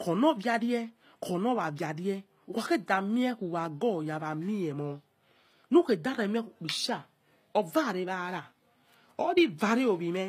lkhonoviare khonoravire ukhake danie wenaghoys wanie muor nuk hedaremie okpisa ovame wara orikane owime